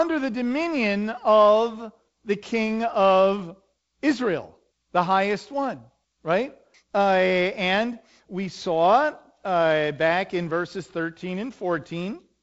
under the dominion of the king of Israel, the highest one, right? Uh, and we saw uh, back in verses 13 and 14,